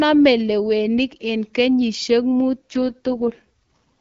Nyikonamei leweniik eng kenyisiek muut chutugul